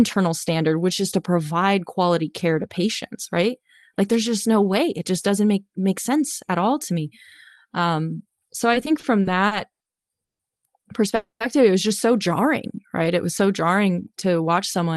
internal standard, which is to provide quality care to patients, right? Like there's just no way. It just doesn't make make sense at all to me. Um, so I think from that perspective, it was just so jarring, right? It was so jarring to watch someone